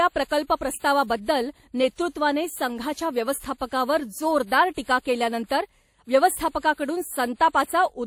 प्रकल्प प्रस्तावाबद्दल नेतृत्वाने संघाच्या व्यवस्थापकावर जोरदार टीका केल्यानंतर व्यवस्थापकाकडून संतापाचा